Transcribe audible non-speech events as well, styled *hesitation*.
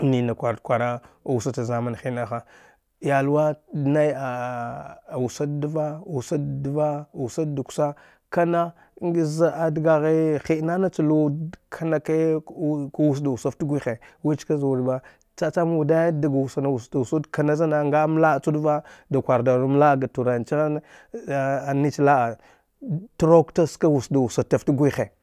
nina kwarat kwara wusa cha zaman hina ha iyalwa nai *hesitation* a wusa dva wusa dva wusa duksa kanna nga za’a dgaghe hi’ ana na cha luwa wude kanna ki ku kuwus da wusa fta gwihe wi chki zuwud ba cha cham wude dag wusa na wus da wusa wud kanna zanna’a ngam la’a clud da kwar daw dam la’a ga turanchighe *hesitation* anich la’a rukta shi wusa da wusa tafta gwihe